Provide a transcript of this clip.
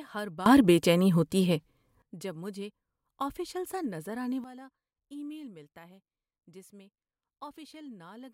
ہر بار بے چینی ہوتی ہے جب مجھے آفیشل سا نظر آنے والا ای میل ملتا ہے جس میں آفیشل نہ لگنے